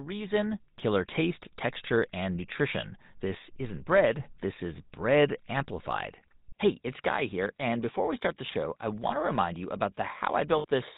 reason killer taste, texture, and nutrition. This isn't bread, this is bread amplified. Hey, it's Guy here, and before we start the show, I want to remind you about the How I Built This